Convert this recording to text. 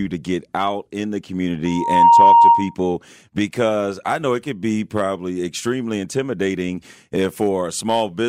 you to get out in the community and talk to people? Because I know it could be probably extremely intimidating eh, for a small